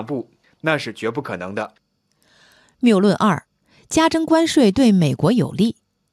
步，那是绝不可能的。谬论二。加征关税对美国有利，